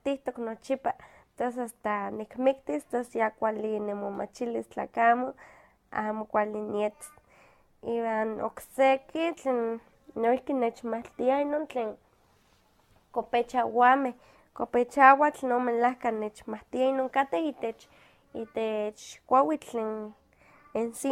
nochipa, tos asta nikmiktis tos ya kuali nimomachilis, tla keh amo, amo kuali nietos. Iwan okseki tlen noihki nechmawtiah, inon tlen kopechawameh. Kopechawatl nomelahka nechmawtia, inon kateh itech- itech kuawitl tlen encino,